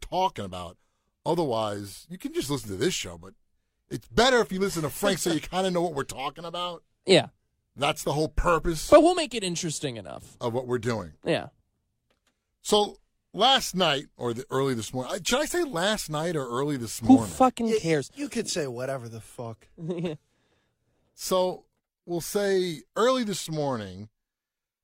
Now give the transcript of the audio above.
talking about. Otherwise, you can just listen to this show, but it's better if you listen to Frank so you kind of know what we're talking about. Yeah. That's the whole purpose. But we'll make it interesting enough of what we're doing. Yeah. So last night or the, early this morning. Should I say last night or early this morning? Who fucking cares? You could say whatever the fuck. So we'll say early this morning,